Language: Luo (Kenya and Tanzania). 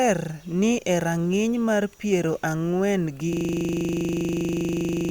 ni e rang’iny mar piero ang'wen gi mangima.